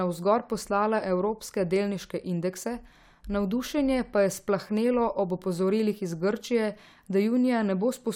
navzgor poslala evropske delniške indekse, navdušenje pa je splahnelo ob opozorilih iz Grčije, da junija ne bo